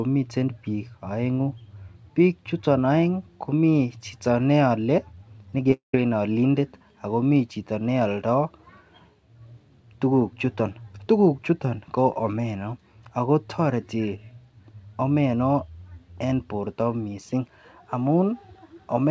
komiten bik oengu , bik chuton oengi komii chito neole nekikure olindet ako mii chito neole tukuchuton ko omeno. Ako toreti omeno en borto missing amun